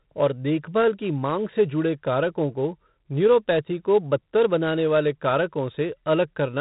और देखभाल की माँग से जुड़े कारकों को न्यूरोपैथी को बदतर बनाने वाले कारकों से अलग करना